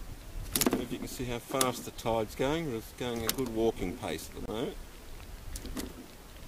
see how fast the tide's going, it's going a good walking pace at the moment.